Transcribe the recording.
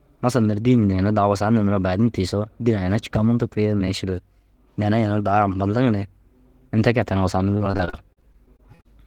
masal nir dîi ni neere daa wusaa niniroo baadin tiisoo dînaa raa ina cikaa muntu kui mîšil lu neere ini daa ampandiŋ ni ini te kee tani wusaa nunuroo dagir.